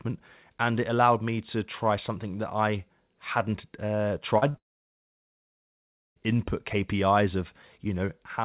and it allowed me to try something that I hadn't uh, tried input KPIs of, you know, how